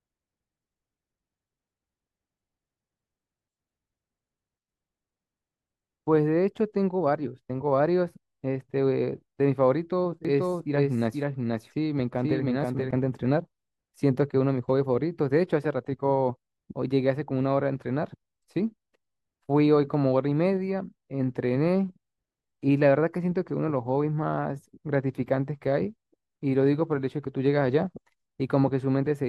Pues de hecho tengo varios, tengo varios. Este, eh, de mis favoritos es ir al gimnasio. Sí, me encanta ir al gimnasio, me encanta entrenar. Siento que es uno de mis hobbies favoritos. De hecho, hace ratico, hoy llegué hace como una hora a entrenar, ¿sí? Fui hoy como hora y media, entrené Y la verdad que siento que uno de los hobbies más gratificantes que hay, y lo digo por el hecho de que tú llegas allá y como que su mente se